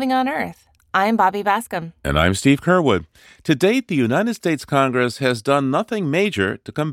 Living on Earth. I'm Bobby Bascomb. And I'm Steve Curwood. To date, the United States Congress has done nothing major to